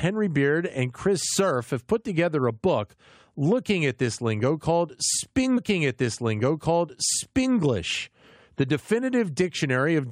Henry Beard and Chris Cerf have put together a book looking at this lingo called Spinglish, the definitive dictionary of